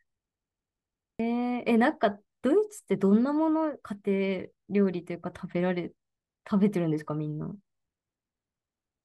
ー、え、なんか、ドイツってどんなもの、家庭料理というか食べられ、食べてるんですか、みんな。